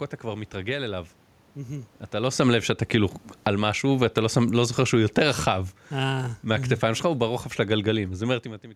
אתה כבר מתרגל אליו. Mm-hmm. אתה לא שם לב שאתה כאילו על משהו ואתה לא, שם, לא זוכר שהוא יותר רחב ah. מהכתפיים mm-hmm. שלך, הוא ברוחב של הגלגלים. זאת אומרת, אם אתם